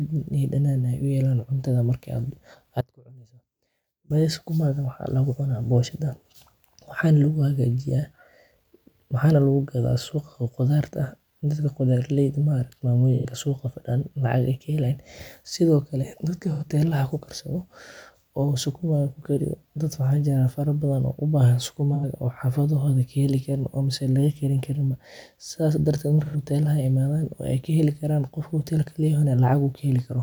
dadan iyo danan u uyelo marka aad sukumagan waxaa lagu cuna boshaada waxana lagu hagajiyaa, waxana lagu gadha suqaa qudhaarta dadka qudhaar leyda ma aragte mamoyinka suqa fadan lacag ayey ka helayin, sithokale dadka hotelaha ku karsatho oo sukumaga ku gadho dad waxa jira fara badan oo u bahan sukumaga oo xafadodha oo mase laga heli karin sithas ee hotelaha imadhan wey kaheli karan, qofki hotelka leyahana lacag ayu kaheli kara.